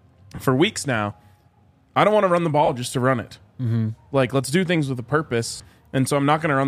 for weeks now. I don't want to run the ball just to run it. Mm-hmm. Like, let's do things with a purpose. And so I'm not going to run